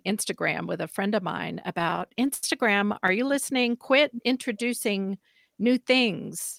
Instagram with a friend of mine about Instagram. Are you listening? Quit introducing new things